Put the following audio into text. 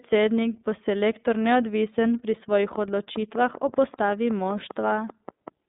predsednik, bo selektor neodvisen pri svojih odločitvah o postavi moštva.